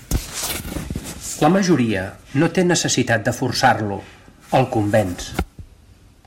La majoria no té necessitat de forçar-lo; el convenç.